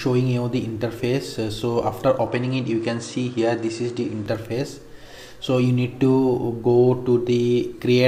showing you the interface uh, so after opening it you can see here this is the interface so you need to go to the create